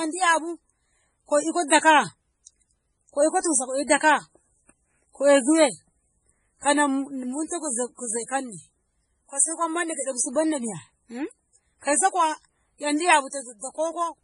andi 'yabu ko iko daka ko iko tusa ko'e daka ko'e kanammunto kuzab- kuzabkanni kosiko manni gyaɗaubu si banda miya kauso kuwa andi 'yabu ta- ta- ta koko,